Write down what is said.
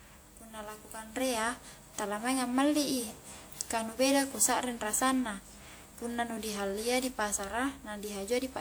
punna laku kanrea tala mainga malli i ka nu beda kusakring rasanna punna nu di hallia dipasara na di hajua di